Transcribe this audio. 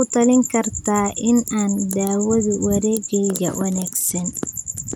talin kartaa in aan daawado wareeggeyga wanaagsan